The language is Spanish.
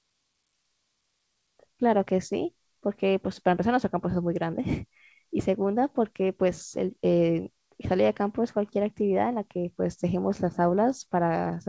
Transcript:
Claro que sí, porque pues para empezar nuestro campus es muy grande y segunda porque pues el, eh, salir de campo es cualquier actividad en la que pues dejemos las aulas para hacer